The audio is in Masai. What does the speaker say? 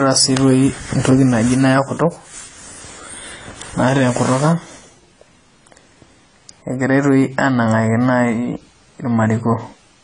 si toi entoki naji nayok kutuk, naa tenkutuk ang, egirai toi anang'aki nai irmariko.